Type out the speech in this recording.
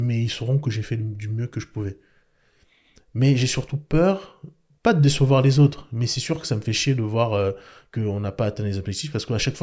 mais ils sauront que j'ai fait du mieux que je pouvais. Mais j'ai surtout peur pas de décevoir les autres, mais c'est sûr que ça me fait chier de voir euh, qu'on n'a pas atteint les objectifs parce qu'à chaque fois